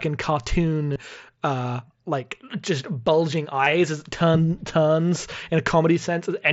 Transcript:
cartoon. Uh, like just bulging eyes as turn turns in a comedy sense as